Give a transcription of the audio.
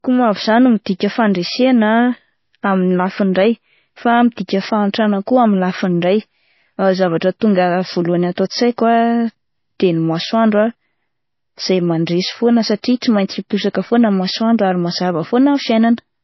Loko mavo izany midika fandresena amin'ny lafiny iray fa midika fahantrana koa amin'ny lafiny iray, zavatra tonga voaloha ato an-tsaiko ah de ny masoandro ah izay mandresy foana satria tsy maintsy iposaka foana ny masoandro ary mazava foana ny fiainana.